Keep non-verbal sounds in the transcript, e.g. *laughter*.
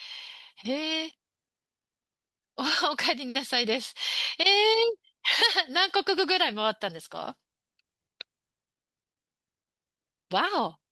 へえ、*laughs* お、お帰りなさいです。ええ *laughs* 何カ国ぐらい回ったんですかわお、